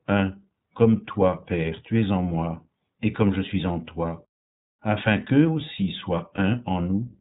un, comme toi, Père, tu es en moi, et comme je suis en toi, afin qu'eux aussi soient un en nous,